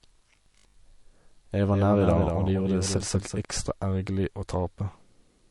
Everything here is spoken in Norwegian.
Jeg var nær i dag, og det gjorde det selvsagt ekstra ergerlig å tape.